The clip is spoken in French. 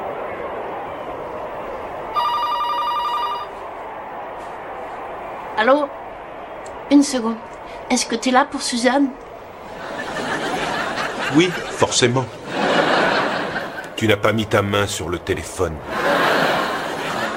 Allô Une seconde. Est-ce que tu es là pour Suzanne Oui, forcément. Tu n'as pas mis ta main sur le téléphone.